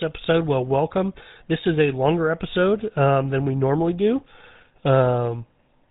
episode, well, welcome. This is a longer episode um, than we normally do. Um,